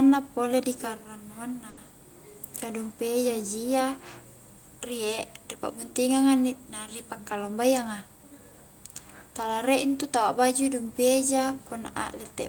pole rikarannuang na ka dumpi eja ji iya riek ri pa'buntingang na di pakkalombaiang a tala rie intu tau akbaju dumpi eja punna a'lette